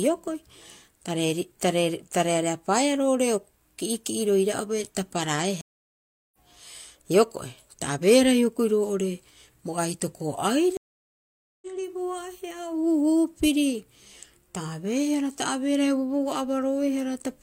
hioko'i ta reerii, ta reareapaaea ro'ore ki'iki'i roira'obe ta paraehara Hioko'i ta abeehara hioko'i roo'ore bo aitoko, airari, airari bo aue'a huu huupiri. Ta abeehara, taabeehara heuabo ua abaroehara. Ta